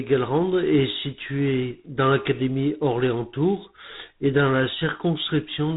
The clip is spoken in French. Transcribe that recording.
est situé dans l'académie d'Orléans-Tours et dans la circonscription